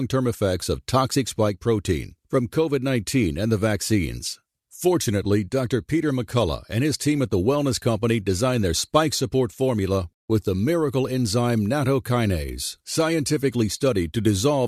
term effects of toxic spike protein from COVID 19 and the vaccines. Fortunately, Dr. Peter McCullough and his team at the Wellness Company designed their spike support formula with the miracle enzyme nattokinase, scientifically studied to dissolve